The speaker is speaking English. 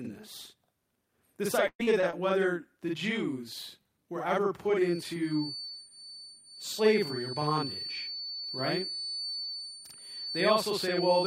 this this idea that whether the Jews were ever put into slavery or bondage, right? They also say, well, there was never